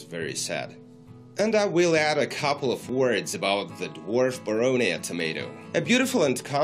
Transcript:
very sad. And I will add a couple of words about the dwarf Boronia tomato. A beautiful and